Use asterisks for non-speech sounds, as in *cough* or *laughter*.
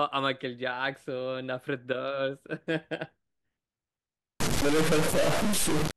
a Michael Jackson, a Fred Durst, *laughs* no le importaba. *laughs* sí.